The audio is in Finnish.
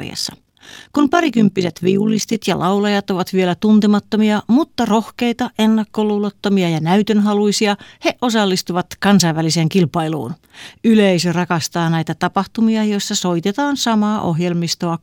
sarjassa. Kun parikymppiset viulistit ja laulajat ovat vielä tuntemattomia, mutta rohkeita, ennakkoluulottomia ja näytönhaluisia, he osallistuvat kansainväliseen kilpailuun. Yleisö rakastaa näitä tapahtumia, joissa soitetaan samaa ohjelmistoa